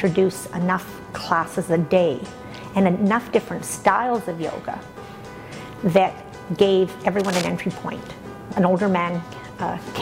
introduce enough classes a day and enough different styles of yoga that gave everyone an entry point. An older man uh,